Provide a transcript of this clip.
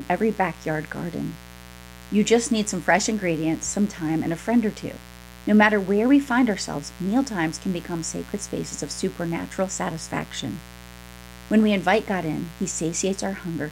every backyard garden. You just need some fresh ingredients, some time, and a friend or two. No matter where we find ourselves, mealtimes can become sacred spaces of supernatural satisfaction when we invite God in, He satiates our hunger